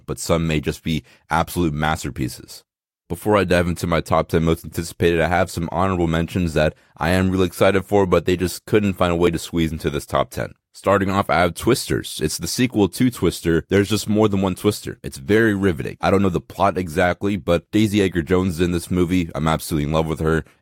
but some may just be absolute masterpieces. Before I dive into my top 10 most anticipated, I have some honorable mentions that I am really excited for, but they just couldn't find a way to squeeze into this top 10. Starting off, I have Twisters. It's the sequel to Twister. There's just more than one Twister. It's very riveting. I don't know the plot exactly, but Daisy Edgar Jones is in this movie. I'm absolutely in love with her,